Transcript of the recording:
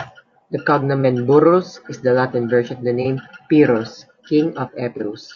The cognomen "Burrus" is the Latin version of the name Pyrrhus, king of Epirus.